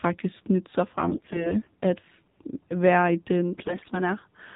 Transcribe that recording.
faktisk snydt sig frem til at være i den plads, man er.